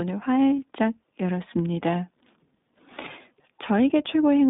문을 활짝 열었습니다. 저에게 최고의